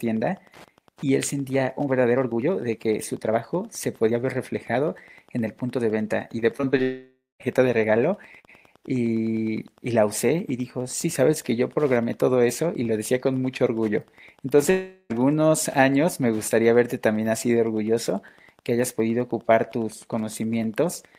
tienda, y él sentía un verdadero orgullo de que su trabajo se podía ver reflejado en el punto de venta. Y de pronto yo tarjeta de regalo y, y la usé y dijo, sí, sabes que yo programé todo eso y lo decía con mucho orgullo. Entonces, algunos años me gustaría verte también así de orgulloso, que hayas podido ocupar tus conocimientos